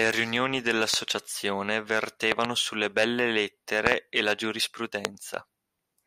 riunioni dell'associazione vertevano sulle "belle lettere" e la giurisprudenza.